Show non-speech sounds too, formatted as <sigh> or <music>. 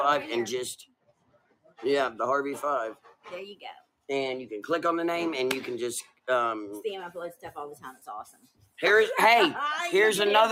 Five and just, yeah, the Harvey Five. There you go. And you can click on the name and you can just. Um, See him upload stuff all the time. It's awesome. Here's hey, <laughs> here's another